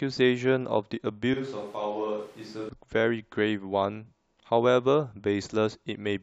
accusation of the abuse of power is A very grave one however baseless IT may